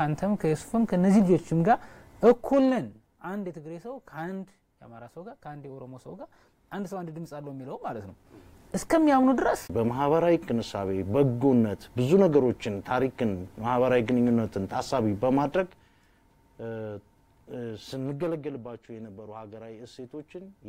ከአንተም ከዮሱፍም ከእነዚህ ልጆችም ጋር እኩልን አንድ የትግሬ ሰው ከአንድ የአማራ ሰው ጋር ከአንድ የኦሮሞ ሰው ጋር አንድ ሰው አንድ ድምፅ አለው የሚለው ማለት ነው እስከሚያምኑ ድረስ በማህበራዊ ግንሳቤ በጎነት፣ ብዙ ነገሮችን ታሪክን፣ ማህበራዊ ግንኙነትን ታሳቢ በማድረግ ስንገለገልባቸው የነበሩ ሀገራዊ እሴቶችን